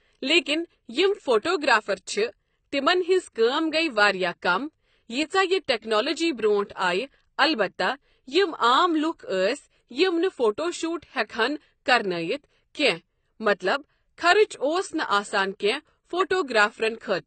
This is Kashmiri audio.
لیکن یم فوٹوگرافر چھِ تِمن ہٕنٛز کٲم گٔیہ واریاہ کم ییٖژا یہِ ٹٮ۪کنالوجی برٛونٛٹھ آیہِ البتہ یِم عام لُکھ ٲسۍ یِم نہٕ فوٹو شوٗٹ ہٮ۪کہن کر نٲیتھ کینٛہہ مطلب خرٕچ اوس نہٕ آسان کٮ۪نٛہہ فوٹوگرافرن خٲطرٕ۔